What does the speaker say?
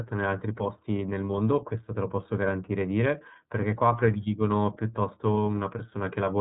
agli altri posti nel mondo, questo te lo posso garantire e dire, perché qua prediligono piuttosto una persona che